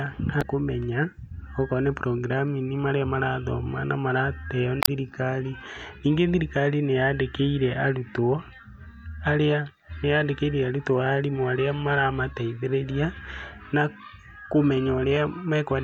kũmenya akorwo nĩ programming marĩa marathoma na maraheo thirikari. Ningĩ thirikari nĩ yandĩkiire arutwo arĩa, nĩ yandĩkiire arutwo arimũ arĩa maramateithĩrĩria na kũmenya ũrĩa mekwandĩka